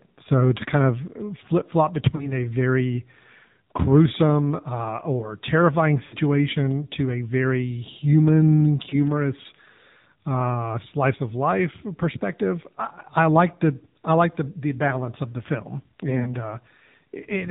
So to kind of flip flop between a very gruesome uh, or terrifying situation to a very human, humorous uh, slice of life perspective. I, I like the I like the the balance of the film, and uh, it